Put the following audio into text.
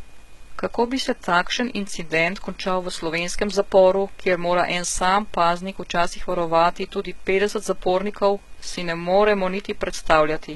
Kako bi se takšen incident končal v slovenskem zaporu, kjer mora en sam paznik včasih varovati tudi petdeset zapornikov, si ne moremo niti predstavljati.